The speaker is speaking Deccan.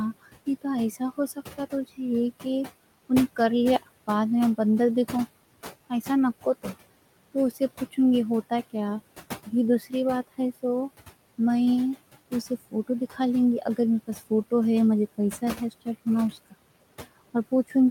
یہ تو ایسا ہو سکتا، توجہ یہ کہ انہیں کر لیا، بعد میں بندر دیکھوں، ایسا نہ کوں تو تو اسے پوچھوںگی ہوتا کیا۔ بھی دوسری بات ہے، میں اسے فوٹو دکھا لوں گی، اگر میرے پاس فوٹو ہے، مجھے کیسا ہے اسٹائلسٹ ہونا اس کا، اور پوچھوں